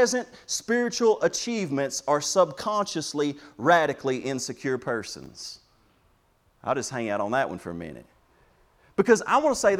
spiritual achievements are subconsciously radically insecure persons. I'll just hang out on that one for a minute. Because I want to say